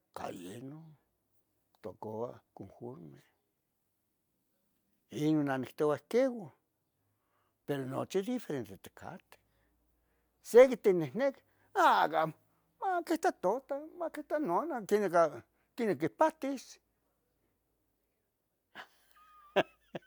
cah ino tocua conforme yeh non namictoua ihqueu pero nochi diferente itcateh, sequi tenehniqueh, a gamo maquitah totah maquita nonan quenih quipahtis.